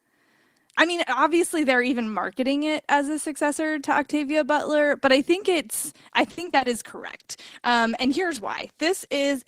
I mean, obviously they're even marketing it as a successor to Octavia Butler, but I think it's I think that is correct. Um, and here's why: this is